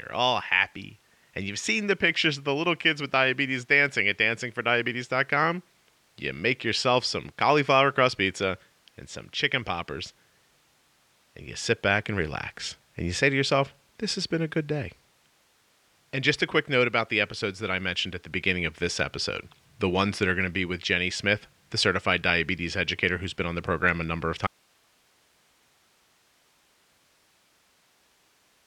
you're all happy, and you've seen the pictures of the little kids with diabetes dancing at dancingfordiabetes.com, you make yourself some cauliflower crust pizza and some chicken poppers, and you sit back and relax. And you say to yourself, this has been a good day. And just a quick note about the episodes that I mentioned at the beginning of this episode the ones that are going to be with Jenny Smith, the certified diabetes educator who's been on the program a number of times